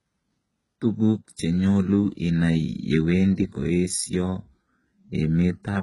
Tuguk cheyolu inai yewendi koesio emet ab